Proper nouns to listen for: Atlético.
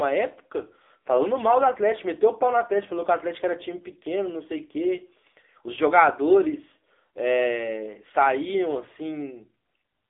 uma época, falando mal do Atlético, meteu o pau no Atlético, falou que o Atlético era time pequeno, não sei o quê, os jogadores é, saíam, assim,